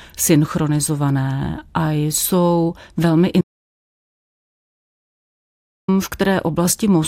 synchronizované a jsou velmi tom, v které oblasti mozku